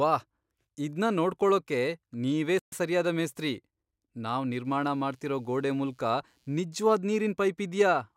ವಾಹ್, ಇದ್ನ ನೋಡ್ಕೊಳೋಕೆ ನೀವೇ ಸರಿಯಾದ ಮೇಸ್ತ್ರಿ. ನಾವ್ ನಿರ್ಮಾಣ ಮಾಡ್ತಿರೋ ಗೋಡೆ ಮೂಲ್ಕ ನಿಜ್ವಾದ್ ನೀರಿನ್ ಪೈಪ್ ಇದ್ಯಾ